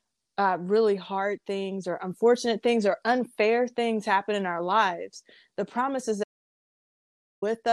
uh, really hard things or unfortunate things or unfair things happen in our lives, the promise is with